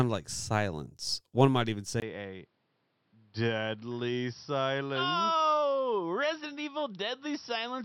like silence. One might even say a deadly silence. Oh, Resident Evil Deadly Silence